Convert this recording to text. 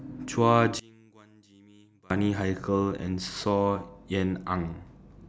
Chua Gim Guan Jimmy Bani Haykal and Saw Ean Ang